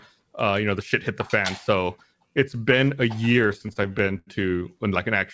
uh, you know, the shit hit the fan. So it's been a year since I've been to like an actual